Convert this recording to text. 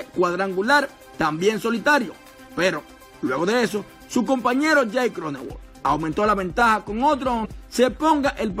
cuadrangular, también solitario. Pero luego de eso, su compañero Jake Cronenworth aumentó la ventaja con otro se ponga el